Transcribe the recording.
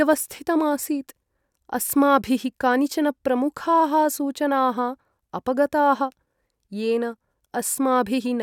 अव्यवस्थितम् आसीत्, अस्माभिः कानिचन प्रमुखाः सूचनाः अपगताः येन अस्माभिः